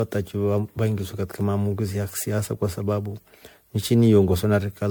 vatakiwe vaingisishe katika maamuzi ya kisiasa kwa sababu nchi iongoswe rika